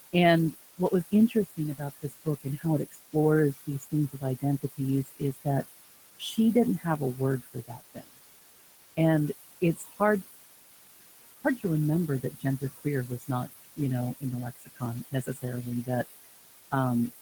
And what was interesting about this book and how it explores these themes of identities is that she didn't have a word for that then. And it's hard it's hard to remember that gender queer was not, you know, in the lexicon necessarily that um,